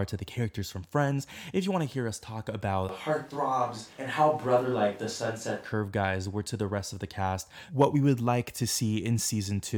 to the characters from Friends, if you want to hear us talk about heartthrobs and how brother like the Sunset Curve guys were to the rest of the cast, what we would like to see in season two,